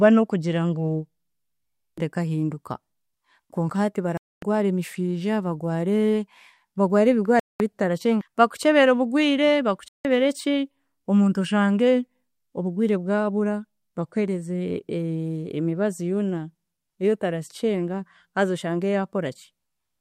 n'okugira ngu ekahinduka konka hati baragwara emishwija, bagware, bagware ebigwara ebitutarakyenga bakukyebere obugwire, bakukyebere ki omuntu oshange obugwire bwabura, bakuheereze e- e- emibazi yoona ey'otarakyenga haza oshange yaakoraki,